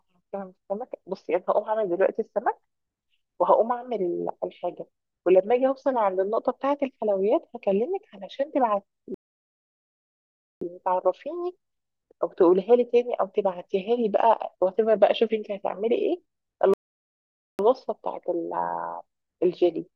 هعمل السمك بصي انا هقوم اعمل دلوقتي السمك وهقوم اعمل الحاجه ولما اجي اوصل عند النقطه بتاعه الحلويات هكلمك علشان تبعت تعرفيني او تقولها لي تاني او تبعتيها لي بقى وتبقى بقى شوفي انت هتعملي ايه الوصفه بتاعه ال- الجيلي